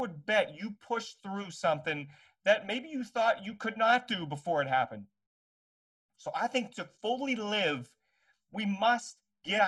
would bet you pushed through something that maybe you thought you could not do before it happened. So I think to fully live, we must get